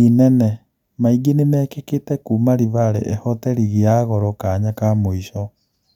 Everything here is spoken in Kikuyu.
Nene: Maingĩ nĩmekĩkĩte kuuma Livale ĩhoote rigi ya Goro kanya ka mũico.